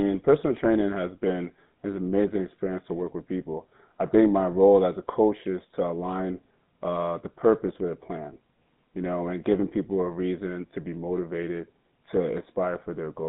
mean, personal training has been it's an amazing experience to work with people. I think my role as a coach is to align uh, the purpose with a plan, you know, and giving people a reason to be motivated to aspire for their